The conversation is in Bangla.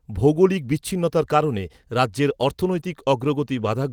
ভৌগলিক বিচ্ছিন্নতার কারণে রাজ্যের অর্থনৈতিক অগ্রগতি বাধাগ্রস্ত